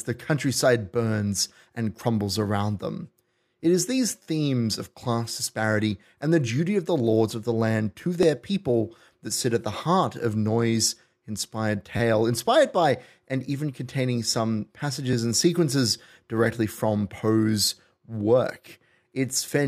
the countryside burns and crumbles around them. It is these themes of class disparity and the duty of the lords of the land to their people that sit at the heart of Noy's inspired tale, inspired by and even containing some passages and sequences directly from Poe's work. It's